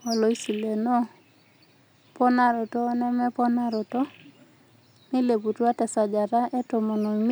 oloisilenoo - ponaroto wenemeponaroto - neileputua tesajata e tomon oimiet